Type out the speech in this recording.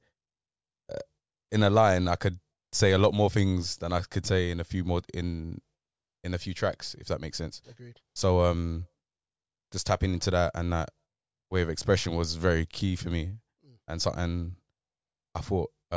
uh, in a line I could say a lot more things than I could say in a few more in in a few tracks, if that makes sense. Agreed. So um, just tapping into that and that way of expression was very key for me, mm. and so and I thought